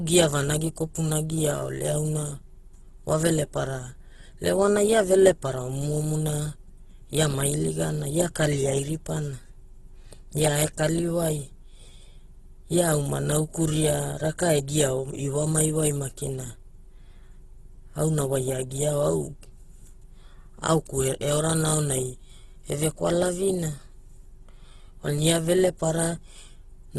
gia vanagi kopuna a gia ole auna, wa Velepara, lewana ia Velepara omuomu na ia ma iligina. Ia kali ai ripana, ia ae kaliwai. Ia au manaukuria raka egia aoiwamai wai makina auna waia agiaao au aoku eorana aonai evekwalavina kwalana ia Velepara,